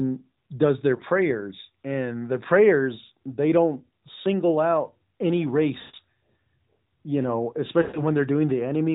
does their prayers and their prayers they don't single out any race you know especially when they're doing the enemy